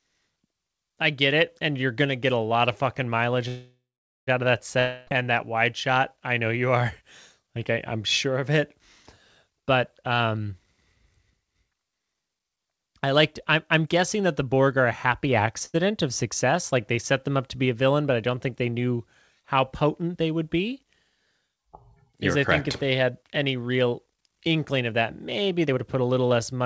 i get it and you're gonna get a lot of fucking mileage out of that set and that wide shot i know you are like I, i'm sure of it but um I liked. I'm, I'm guessing that the Borg are a happy accident of success. Like they set them up to be a villain, but I don't think they knew how potent they would be. Because I think if they had any real inkling of that, maybe they would have put a little less